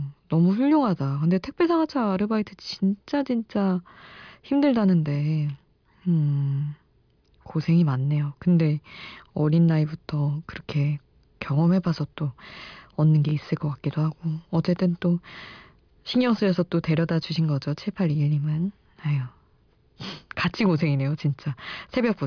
너무 훌륭하다. 근데 택배 상하차 아르바이트 진짜, 진짜 힘들다는데, 음, 고생이 많네요. 근데 어린 나이부터 그렇게 경험해봐서 또 얻는 게 있을 것 같기도 하고 어쨌든 또 신경 쓰여서 또 데려다 주신 거죠. 7821님은. 아유. 같이 고생이네요, 진짜. 새벽부터